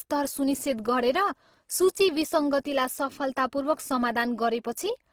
स्तर सुनिश्चित गरेर, सूची विसङ्गतिलाई सफलतापूर्वक समाधान गरेपछि